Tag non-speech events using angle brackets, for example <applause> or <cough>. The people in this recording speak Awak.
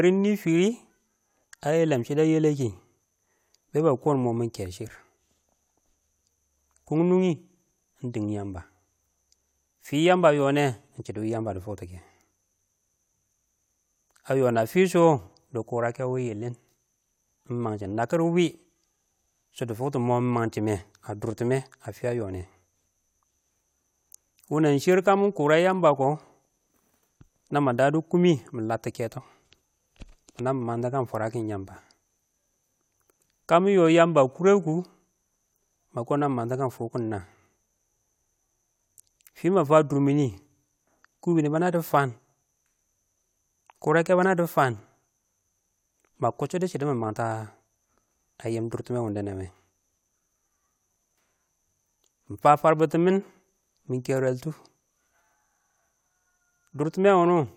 yɪkɛrɪn nɪ fɪrɪ ə yɛlɛ shɪdɪ ə yɪkɛdɛ <noise> bɛ bə kɔɔm mɔ mɪkɛ shɪr kɔmɪn nʊngyɪmɪn ɪng dɪn yəmbə, fɪɪ yəmbə ə yɔnɛ ɪng shɪdʊ yəmbə dɪ fʊktʊ kɛ, ə yɔɔn ə fɪshʊ, dɪ kʊrə wɪ yɪlɪn, <noise> ɪng məngshɪn nəkɪr wɪ, shɪdɪ fʊktɔ ɪng mɔ ɪng məngshɪnɛ, ə dʊrtɪm fɪ ə yɔnɛ, wʊnɛn shɪr ɪng kəmɪ kɔrə yə yəmbəkɔ, <noise> mnə mə dədʊ kʊmɪ, mɪ ləttɔ kɛtɔ <noise> nə mɪn məngdɔ kən fɔrətɪn ƴəmba, ɪng kəmʊ yɔɔ yəmbə kʊrɛ kʊ, mə nəmɪ məngtɔ kən fʊkʊn nəə, fɪ mə fə dʊrmɪn nɪ, kʊbɪ ɪng məna bɪ fəm, kʊrəkɛ ɪng məna bɪ fən, ɪng mə kʊcchʊdʊ sɪrɪn ɪng məngtɔ ə dʊrtɪmɛ wʊnʊ, ɪng fə fərbɪtɪmɪn, mɪ kɛrentʊ, <noise> dʊrtɪmɛ wʊnʊ, <noise>